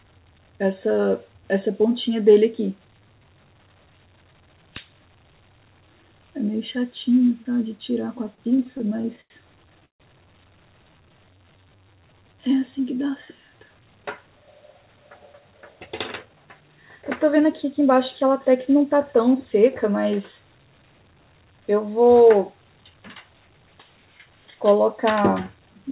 essa, essa pontinha dele aqui. meio chatinho, tá? De tirar com a pinça, mas é assim que dá certo. Eu tô vendo aqui, aqui embaixo que ela até que não tá tão seca, mas eu vou colocar